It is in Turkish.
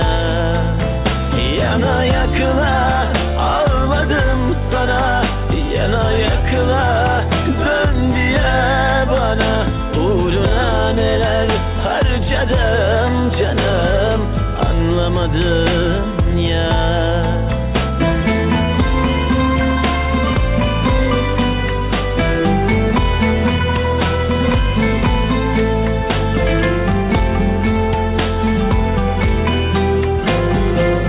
Yana yakıla ağladım sana Yana yakıla dön diye bana Uğruna neler harcadım canım anlamadın ya